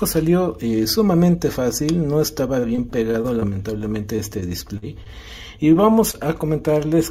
salió eh, sumamente fácil, no estaba bien pegado lamentablemente este display. Y vamos a comentarles